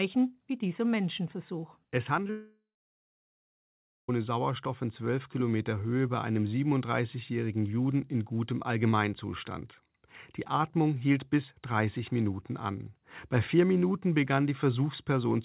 Verbrechen wie dieser Menschenversuch. Es handelte ohne Sauerstoff in 12 Kilometer Höhe bei einem 37-jährigen Juden in gutem Allgemeinzustand. Die Atmung hielt bis 30 Minuten an. Bei vier Minuten begann die Versuchsperson